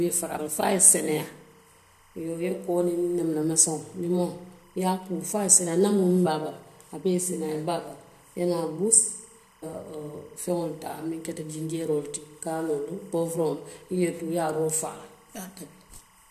bee fara bala fo a ye seneyaa, i ye koo niŋ neemuna fenseŋo, limooŋo, i ye a koo fo ye seneyaa nanoo muŋ bala a bee ye seneyaa. I naa buusii, feŋolu taa jinjaroolu ti, kaanoolu, pobaroolu taa i ye a tuu i ye a rofa a la.